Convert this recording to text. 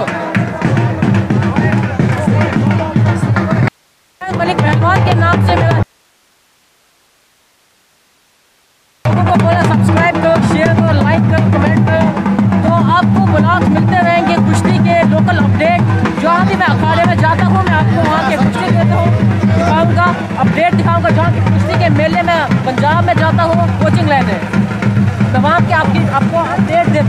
मलिक मेहमान के नाम से मेरा के आपकी आपको देख देता